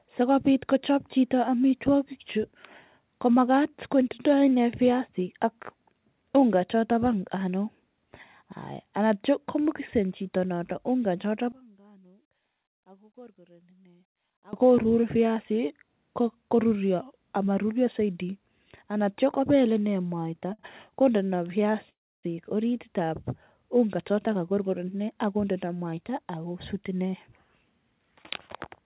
sigopit kochop chito chuu komagat kochop amitwagik chuu koyache kokorkoren icheeek